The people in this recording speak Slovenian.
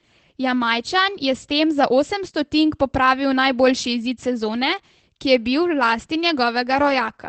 Jamajčan je s tem za osem stotink popravil najboljši izid sezone, ki je bil v lasti njegovega rojaka